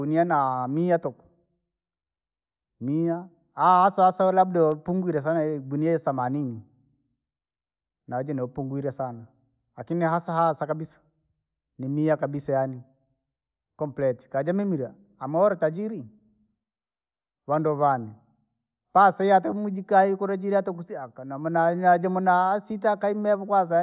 gunia naa mia tuku. Mia haswa haswa labda youpunguire sana igunia isemanini, naji nupungwile sana. Lakini hasa hasa kabisa, ni mia kabisa yaani, kaja mimilya amauli tajiri, vandu vane, pasi yaate mujika ikula jiri tuku si akanamuna nyajimo nasita kaimyevo kwanza